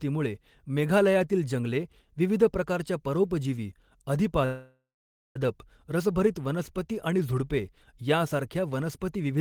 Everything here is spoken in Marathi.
मेघालयातील जंगले विविध प्रकारच्या परोपजीवी, अधिपादप, रसभरित वनस्पती आणि झुडपे यासारख्या वनस्पती